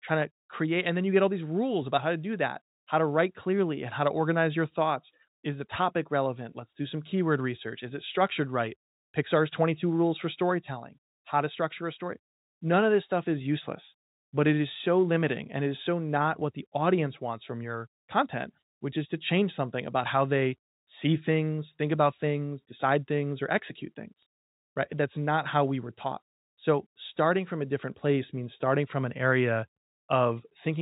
trying to create, and then you get all these rules about how to do that how to write clearly and how to organize your thoughts. Is the topic relevant? Let's do some keyword research. Is it structured right? Pixar's 22 rules for storytelling, how to structure a story. None of this stuff is useless, but it is so limiting and it is so not what the audience wants from your content, which is to change something about how they see things, think about things, decide things, or execute things, right? That's not how we were taught. So starting from a different place means starting from an area of thinking